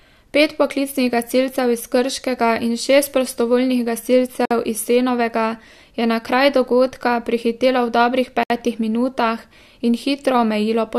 Pet poklicnih gasilcev iz Krškega in šest prostovoljnih gasilcev iz Senovega je na kraj dogodka prihitelo v dobrih petih minutah in hitro omejilo